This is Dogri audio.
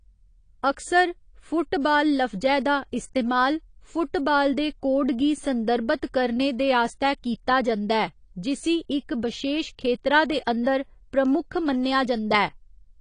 अक्सर, फुटबाल लफ्जै दा इस्तेमाल फुटबाल दे कोड गी संदर्भत करने दे आस्तै कीता जंदा ऐ जिसी इक बशेश खेतरा दे अंदर प्रमुख मन्नेआ जंदा ऐ।